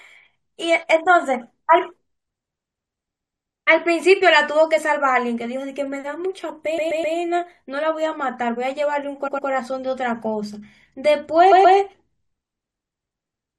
y e- entonces, al, al principio la tuvo que salvar alguien que dijo de que me da mucha pena, no la voy a matar, voy a llevarle un corazón de otra cosa. Después,